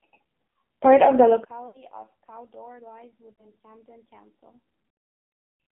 Part of the locality of Cawdor lies within Camden Council.